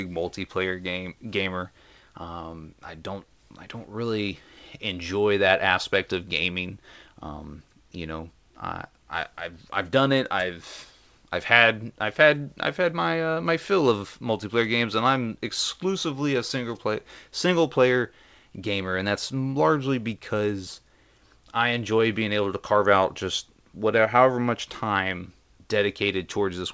multiplayer game gamer. Um, I don't I don't really enjoy that aspect of gaming. Um, you know, I, I I've I've done it. I've I've had I've had I've had my uh, my fill of multiplayer games, and I'm exclusively a single play single player gamer, and that's largely because I enjoy being able to carve out just whatever however much time dedicated towards this